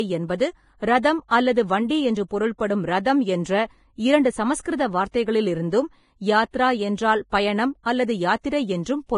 என்பது ரதம் அல்லது வண்டி என்று பொருள்படும் ரதம் என்ற இரண்டு சமஸ்கிருத வார்த்தைகளிலிருந்தும், யாத்ரா என்றால் பயணம் அல்லது யாத்திரை என்றும்